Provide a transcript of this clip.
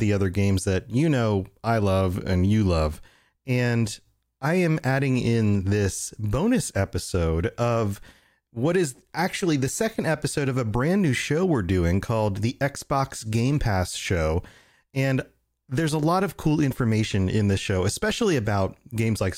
the other games that you know I love and you love. And I am adding in this bonus episode of what is actually the second episode of a brand new show we're doing called the Xbox Game Pass Show. And there's a lot of cool information in this show, especially about games like